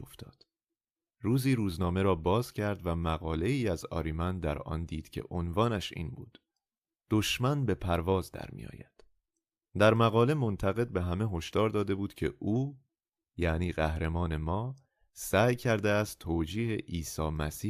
افتاد. روزی روزنامه را باز کرد و مقاله ای از آریمن در آن دید که عنوانش این بود. دشمن به پرواز در آید در مقاله منتقد به همه هشدار داده بود که او یعنی قهرمان ما سعی کرده است توجیه عیسی مسیحش